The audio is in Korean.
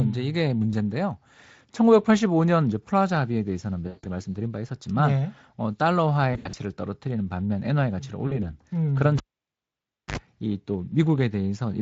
음. 이제 이게 문제인데요. 1985년 이제 플라자 합의에 대해서는 몇 말씀드린 바 있었지만 네. 어, 달러화의 가치를 떨어뜨리는 반면 엔화의 가치를 음. 그런 이 또 미국에 대해서